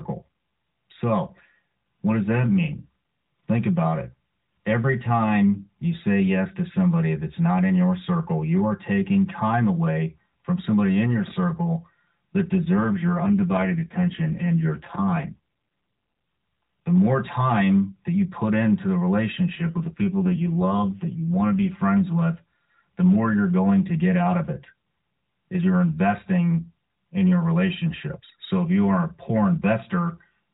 So, what does that mean? Think about it. Every time you say yes to somebody that's not in your circle, you are taking time away from somebody in your circle that deserves your undivided attention and your time. The more time that you put into the relationship with the people that you love, that you want to be friends with, the more you're going to get out of it is you're investing in your relationships. So if you are a poor investor